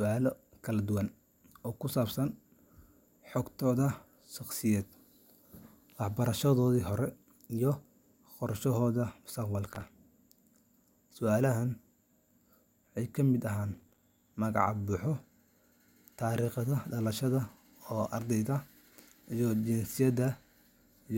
su’aalo kala duwan oo ku saabsan xogtooda shaqsiyeed, waxbarashadoodii hore, iyo qorshahooda mustaqbalka. Su’aalahan waxaa ka mid ah magaca buuxa, taariikhda dhalashada, jinsiyadda,